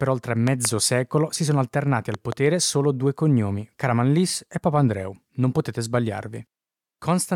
per oltre mezzo secolo si sono alternati al potere solo due cognomi, Karamanlis e Papandreou. Non potete sbagliarvi. Konstantin